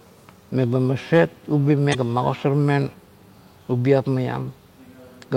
meba maset ubimeng ga maset magosarmeng ubiap maiam, ga